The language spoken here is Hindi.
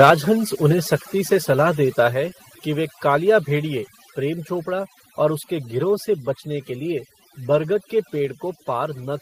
राज हंस उन्हें सख्ती से सलाह देता है कि वे कालिया भेड़िये प्रेम चोपड़ा और उसके गिरोह से बचने के लिए बरगद के पेड़ को पार न